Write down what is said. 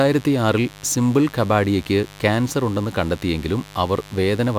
രണ്ടായിരത്തിയാറിൽ സിമ്പിൾ കപാഡിയയ്ക്ക് ക്യാൻസർ ഉണ്ടെന്ന് കണ്ടെത്തിയെങ്കിലും അവർ വേദന